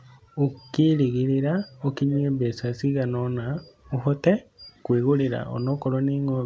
ũkĩrĩgĩrĩra ũkinyie mbeca ciganona ũhote kwĩgũrĩra onakorwo nĩ ng'ombe